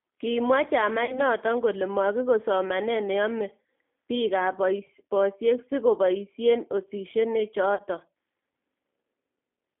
Kimwa chamait nt kole makikoi somanee ne yomee biika bosie si ko boisie oshineshe choto.